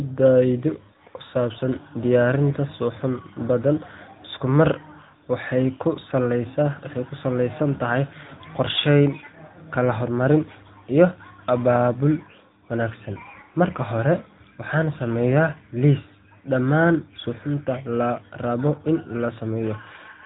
ku saabsan diyaarinta suxuun badan isku mar waxay ku salaysan tahay qorsheyn, kala hormarin, iyo abaabul wanaagsan Marka hore, waxaan sameeyaa liis dhammaan suxuunta la rabo in la sameeyo,